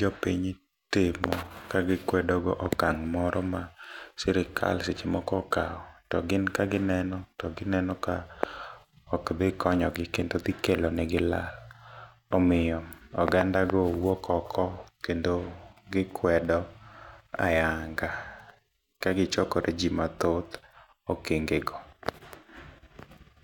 jopiny timo ka gikwedo go okang moro ma sirikal seche moko okawo. To gin ka gineno to gineno ka ok dhi konyogi, kendo dhi kelo negi lal. Omiyo oganda go wuok oko kendo gikwedo ayanga kagichokore ji mathoth okenge go.